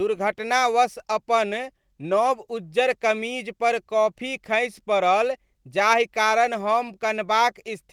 दुर्घटनावश अपन नव उज्जर कमीज पर कॉफी खसि पड़ल जाहि कारण हम कनबाक